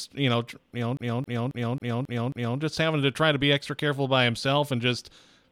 you know, tr- you know, just having to try to be extra careful by himself and just